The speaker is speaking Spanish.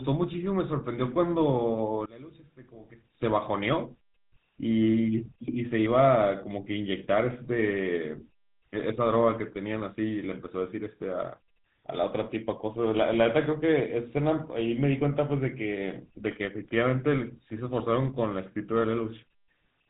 muchísimo, me sorprendió cuando Lelouch, este, como que se bajoneó y, y se iba a como que inyectar este, e- esa droga que tenían así y le empezó a decir este a, a la otra tipa cosas. La, la neta creo que esa escena ahí me di cuenta pues de que, de que efectivamente el- sí se esforzaron con la escritura de Lelouch.